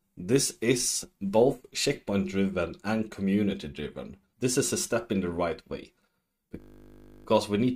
this is both checkpoint driven and community driven. This is a step in the right way because we need